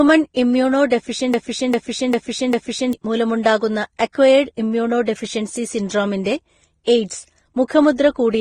human immuno deficiency മൂലമുണ്ടാകുന്ന acquired immunodeficiency സിൻഡ്രോമിന്റെ (AIDS) മുഖമുദ്ര